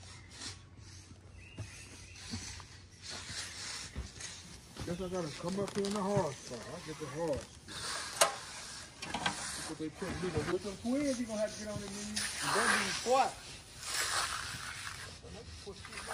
Guess I gotta come up here in the horse. spot. I'll get the horse. spot. That's what they put me With them twins, you're gonna have to get on the knees and don't be squat.